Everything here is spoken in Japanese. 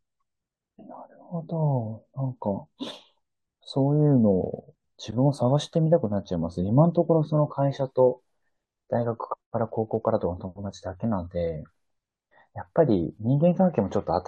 なるほど。なんか、そういうのを自分も探してみたくなっちゃいます。今のところその会社と大学から高校からとかの友達だけなんで、やっぱり人間関係もちょっと